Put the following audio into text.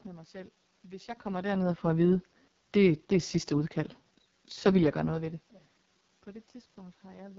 med mig selv, hvis jeg kommer derned og får at vide, det, det er sidste udkald, så vil jeg gøre noget ved det. Ja. På det tidspunkt har jeg